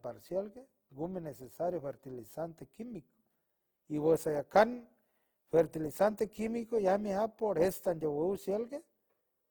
parcial perfueme necesario fertilizante quimico y por sayocant fertilizante quimico ya no hay por esto llohuls alguien